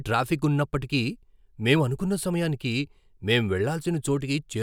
traffic ఉన్నప్పటికీ, మేము అనుకున్న సమయానికి మేం వెళ్లాల్సిన చోటుకి